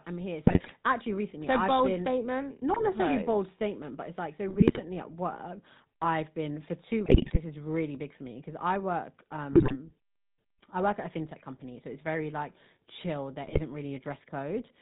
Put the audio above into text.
I'm here. So actually, recently, so I've bold been, statement. Not necessarily Close. bold statement, but it's like so. Recently at work, I've been for two weeks. This is really big for me because I work. um I work at a fintech company, so it's very like chill. There isn't really a dress code,